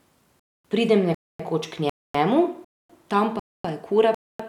Pridem nekoč k njemu, tam pa je kura